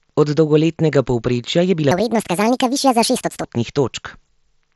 Od dolgoletnega povprečja je bila vrednost kazalnika višja za šest odstotnih točk.